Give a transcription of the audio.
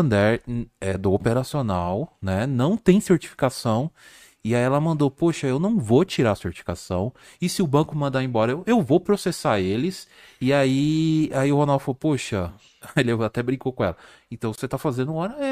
Santander, é, do operacional, né? Não tem certificação. E aí ela mandou: Poxa, eu não vou tirar a certificação. E se o banco mandar embora, eu, eu vou processar eles. E aí, aí o Ronaldo falou: Poxa, ele até brincou com ela. Então você tá fazendo hora